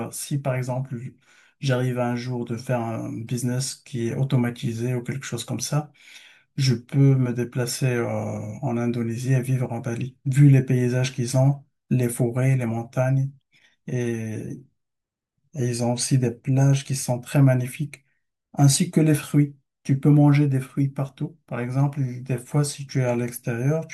euh, si par exemple j'arrive un jour de faire un business qui est automatisé ou quelque chose comme ça, je peux me déplacer euh, en Indonésie et vivre en Bali. Vu les paysages qu'ils ont, les forêts, les montagnes, et, et ils ont aussi des plages qui sont très magnifiques, ainsi que les fruits. Tu peux manger des fruits partout. Par exemple, des fois, si tu es à l'extérieur,